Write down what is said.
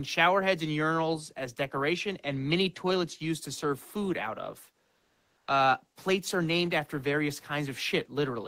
shower heads and urinals as decoration and mini toilets used to serve food out of. Uh, plates are named after various kinds of shit, literally.